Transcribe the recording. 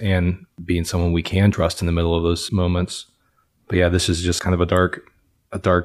and being someone we can trust in the middle of those moments. But yeah, this is just kind of a dark, a dark